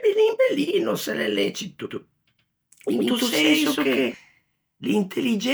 bellin bellino se l'é lecito! Into senso che l'intelligensa